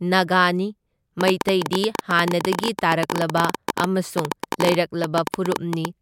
ꯅꯥꯒꯥꯅꯤ, ꯃꯩꯇꯩꯗꯤ ꯍꯥꯟꯅꯗꯒꯤ ꯇꯥꯔꯛꯂꯕ ꯑꯃꯁꯨꯡ ꯂꯩꯔꯛꯂꯕ ꯐꯨꯔꯨꯞꯅꯤ